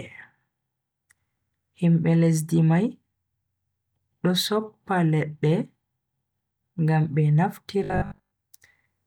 Himbe lesdi mai do soppa ledde ngam be naftira